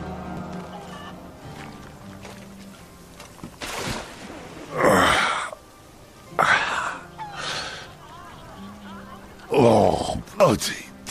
Oh, bloody